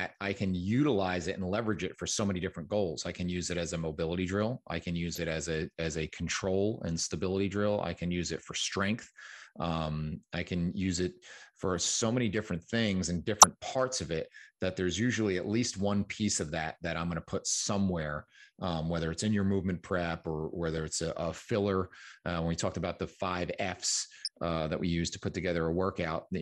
I can utilize it and leverage it for so many different goals. I can use it as a mobility drill. I can use it as a as a control and stability drill. I can use it for strength. Um, I can use it for so many different things and different parts of it that there's usually at least one piece of that that I'm going to put somewhere, um, whether it's in your movement prep or whether it's a, a filler. Uh, when we talked about the five F's, uh, that we use to put together a workout. That,